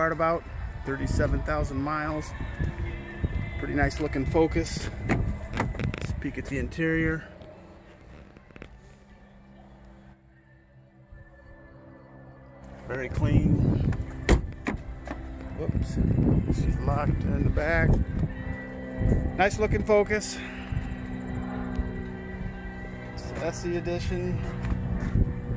about. 37,000 miles. Pretty nice looking Focus. Let's peek at the interior. Very clean. Whoops, she's locked in the back. Nice looking Focus. So that's the edition.